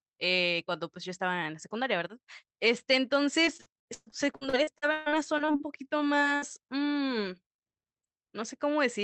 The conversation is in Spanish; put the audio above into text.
eh, cuando pues yo estaba en la secundaria, ¿verdad? Este, entonces, su secundaria estaba en una zona un poquito más, mm, no sé cómo